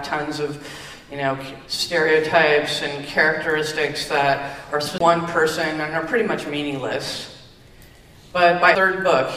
tons of you know, stereotypes and characteristics that are specific one person and are pretty much meaningless. But by third book,